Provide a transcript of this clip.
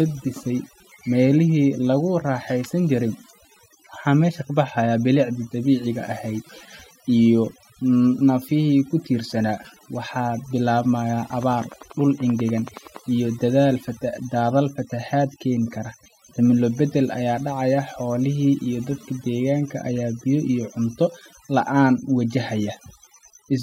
la dhisay meelihii lagu raaxeysan jiray, waxa meesha ka baxay bilicdii dabiiciga ahayd iyo nafihii ku tiirsanaa. Waxaa bilaabmaya abaar, dhul engegan, iyo daadad fatahaad keeni kara. Cimilo beddel ayaa dhacaya, xoolihii iyo dadkii deegaanka ayaa biyo iyo cunto la’aan wajahaya.